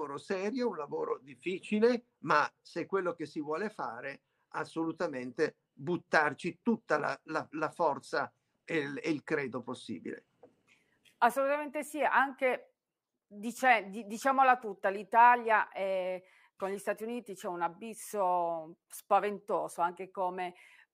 serio, un lavoro difficile, ma se quello che si vuole fare, assolutamente buttarci tutta la, la, la forza e il, e il, credo possibile. Assolutamente sì, anche dice, diciamola tutta, l'Italia è con gli Stati Uniti c'è un abisso spaventoso anche come